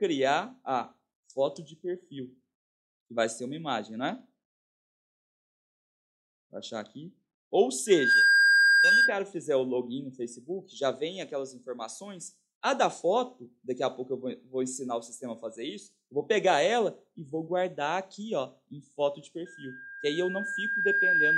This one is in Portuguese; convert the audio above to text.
criar a foto de perfil que vai ser uma imagem, né? Vou achar aqui. Ou seja, quando o cara fizer o login no Facebook, já vem aquelas informações. A da foto, daqui a pouco eu vou, ensinar o sistema a fazer isso, vou pegar ela e vou guardar aqui, ó, em foto de perfil. Que aí eu não fico dependendo